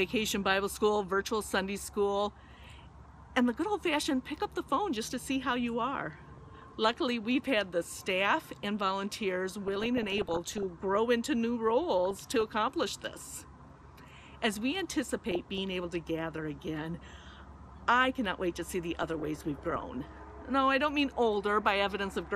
vacation Bible school, virtual Sunday school, and the good old fashioned pick up the phone just to see how you are. Luckily, we've had the staff and volunteers willing and able to grow into new roles to accomplish this. As we anticipate being able to gather again, I cannot wait to see the other ways we've grown. No, I don't mean older by evidence of